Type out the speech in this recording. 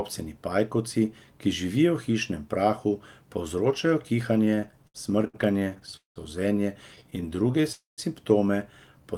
drobceni pajkovci, ki živijo v hišnem prahu, povzročajo kihanje, smrkanje, solzenje in druge simptome,